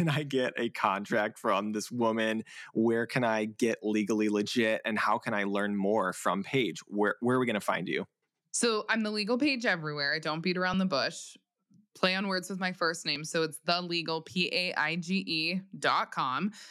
I get a contract from this woman? Where can I get legally legit? And how can I learn more from Paige? Where, where are we going to find you? So I'm the Legal Paige everywhere. don't beat around the bush play on words with my first name. So it's the legal p a i g e dot com.